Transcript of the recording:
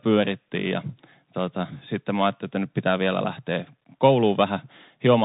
pyörittiin ja tuota, sitten mä ajattelin, että nyt pitää vielä lähteä kouluun vähän hiomaan